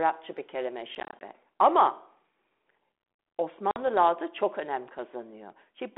Arapça bir kelime şerbet. Ama Osmanlılarda çok önem kazanıyor. Şimdi